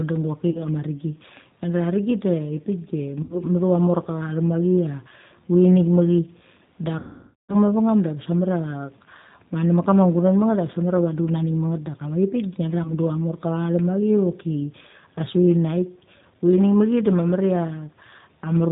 guchadeng a vek pik ama renggi. Ngia dra a renggi mudu a morka cha thek mechi cha uchi nek mechi. Da mavengum da bes mamar ma netha met kama guneng metnget abes mamar cha vadi unanik ma nget da a vet pik de ngia dra mudu cha morka cha thek machi choki, a sikm uchi nek uchi nik mechi de mamar ia amarut.